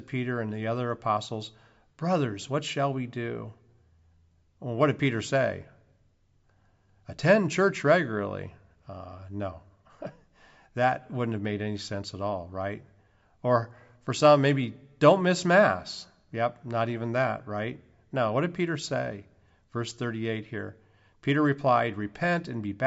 Peter and the other apostles, Brothers, what shall we do? Well, what did Peter say? Attend church regularly. Uh, no, that wouldn't have made any sense at all, right? Or for some, maybe don't miss Mass. Yep, not even that, right? No, what did Peter say? Verse 38 here. Peter replied, Repent and be